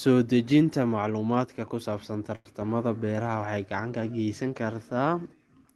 Soo dhejinta macluumaadka ku saabsan tartamada beeraha waxay gacan ka geysan kartaa